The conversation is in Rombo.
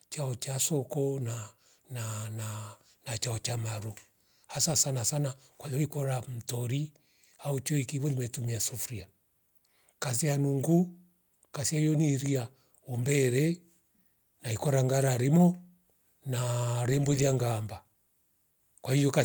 tchachao soko na- na- na- na- nachaucha maru hasa sana kwayo ikora mtori au choikve ndwetumia sufuria kazi ya nungu kazi yao nihiria umbere na ikora ngara rimo na rembewelia ngaamba kwaio kazi